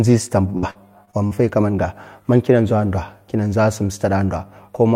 nda sata ar mbibi wa maffahi kar mamga ma kina nza a' ndo kina nzowa a' sam stad a ndo ko